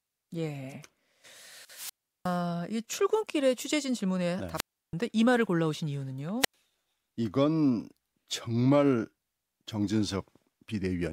예. 아, 이 출근길에 취재진 질문에 네. 건데 이 말을 골라오신 이유는요? 이건 정말 정진석 비대위원장이